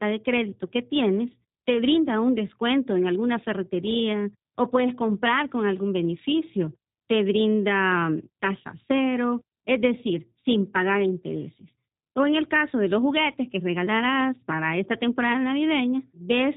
de crédito que tienes te brinda un descuento en alguna ferretería o puedes comprar con algún beneficio, te brinda mm, tasa cero, es decir, sin pagar intereses. O en el caso de los juguetes que regalarás para esta temporada navideña, ves